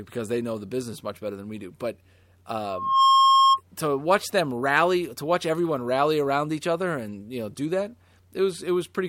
because they know the business much better than we do. But um, to watch them rally, to watch everyone rally around each other and you know do that, it was it was pretty